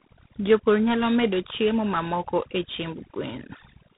Jopur nyalo medo chiemo mamoko e chiemb gwen.